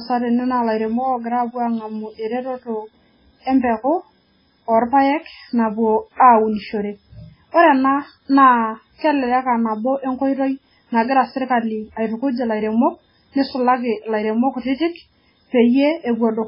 tene naa lairemok ogira apuo ang'amu eretoto empeku orpaek napuo aunishore. Ore ena naa kelelek [aa] nabo enkoitoi nagira sirkali aitukuj ilairemok neisulaki ilairemok kutitik peyie epuo